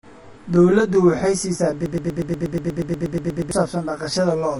Dawladdu waxay siisaa saabsan dhaqashada lo'da.